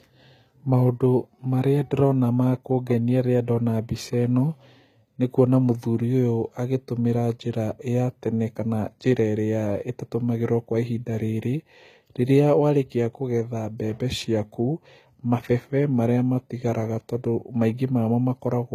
Maũndũ marĩa ndĩrona makũngenia rĩrĩa ndona mbica ĩno, nĩ kuona mũthuri ũyũ agĩtũmĩra njĩra ya tene kana njĩra ĩrĩa ĩtatũmagĩrwo kwa ihinda rĩrĩ, rĩrĩa warĩkia kũgetha mbembe ciaku, mabebe marĩa matigaraga tondũ kaingĩ wamo makoragwo